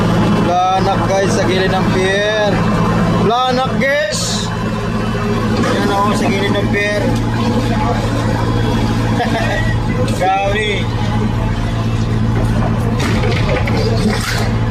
blanak guys sa gilid ng pier blanak guys yan ako sa gilid ng pier gawin